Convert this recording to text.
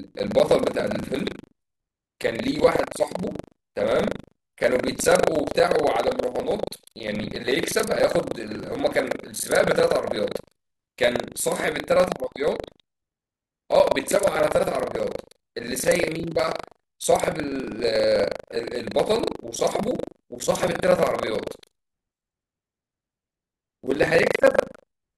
البطل بتاع الفيلم كان ليه واحد صاحبه تمام كانوا بيتسابقوا وبتاعوا على مراهنات يعني اللي يكسب هياخد ال... هما كان السباق بثلاث عربيات كان صاحب الثلاث عربيات اه بيتسابقوا على ثلاث عربيات اللي سايق مين بقى صاحب ال... ال- البطل وصاحبه وصاحب الثلاث عربيات واللي هيكسب